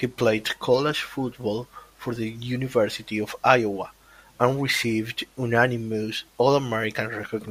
He played college football for the University of Iowa, and received unanimous All-American recognition.